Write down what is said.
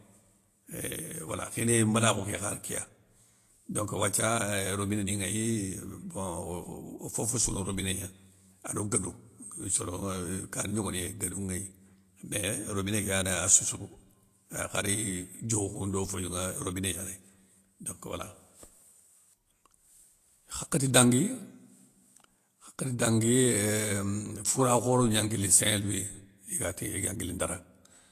euuhh wala, khigniyé mbalakhou kékhane kéya, donc wathia, robiné ni ŋéy, bon ofofossou na robiné gna, ado guédou soronŋa kani yogoni ya guédou ŋéy, mé robiné ké yani assoussou gobo, a khari diokhou ndo féyou nŋa, robiné gnanéy donc wala. Hakhati dangui, hakhati dangui éuuhh foura khoro gnan nguili saint louis iga ti iga guili ndara.